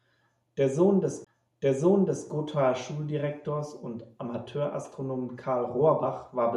Der Sohn des Gothaer Schuldirektors und Amateurastronomen Carl Rohrbach war